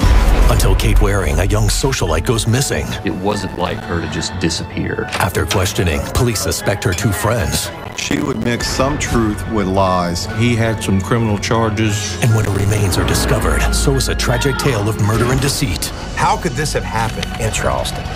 Until Kate Waring, a young socialite, goes missing. It wasn't like her to just disappear. After questioning, police suspect her two friends. She would mix some truth with lies. He had some criminal charges. And when her remains are discovered, so is a tragic tale of murder and deceit. How could this have happened in Charleston?